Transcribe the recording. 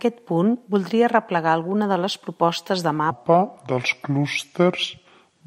aquest punt, voldria arreplegar alguna de les propostes de mapa dels clústers